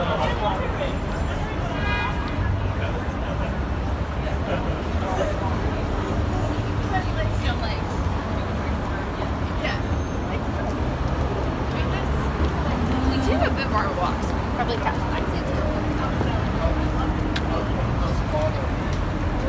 bit more walks. Probably capitalize.